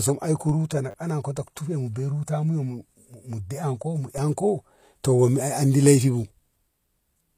so ai ku ruta ananko tak tufe mu bi ruta mu yo muda`en ko mu enko to wom`i ai handi leifi bu